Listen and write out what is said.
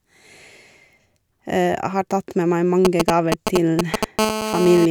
jeg har tatt med meg mange gaver til familien